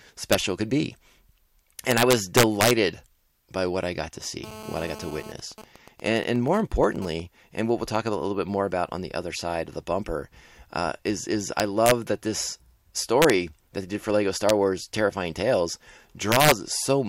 special could be. And I was delighted by what I got to see, what I got to witness. And, and more importantly, and what we'll talk about a little bit more about on the other side of the bumper, uh, is is I love that this story that they did for Lego Star Wars Terrifying Tales draws so